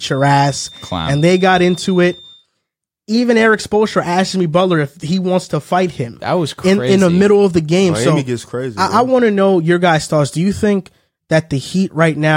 your ass. Clown. And they got into it. Even Erik Spoelstra asked Jimmy Butler if he wants to fight him. That was crazy. In, in the middle of the game. Miami so gets crazy. I, I want to know your guys' thoughts. Do you think – that the Heat right